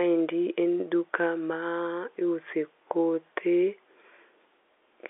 maendi en duka ma iuse kothe.